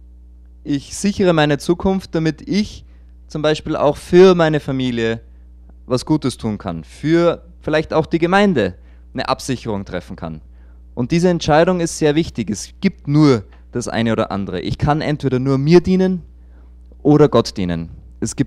Ich sichere meine Zukunft, damit ich zum Beispiel auch für meine Familie was Gutes tun kann, für vielleicht auch die Gemeinde eine Absicherung treffen kann. Und diese Entscheidung ist sehr wichtig. Es gibt nur das eine oder andere. Ich kann entweder nur mir dienen oder Gott dienen. Es gibt